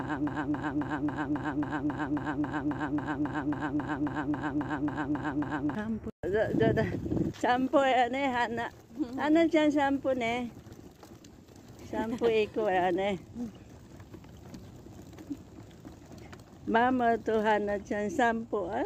magsasampo. Da, da, Sampo, eh, ano eh, hana. Ano dyan sampo, ne? Sampo iko, eh, ano eh. Mama to hana dyan sampo.